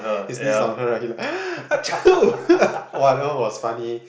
he sneezed on her right ah choo !wah! that one was funny